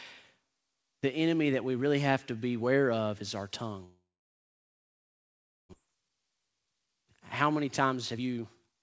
the enemy that we really have to beware of is our tongue. How many times have you